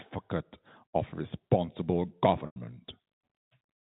advocate of responsible government.